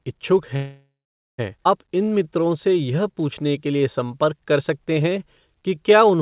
इच्छुक हैं, आप इन मित्रों से यह पूछने के लिए संपर्क कर सकते हैं कि क्या